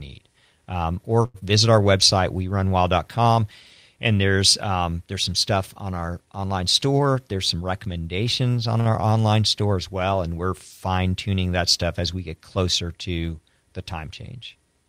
need um, or visit our website werunwild.com and there's um, there's some stuff on our online store. There's some recommendations on our online store as well, and we're fine tuning that stuff as we get closer to the time change.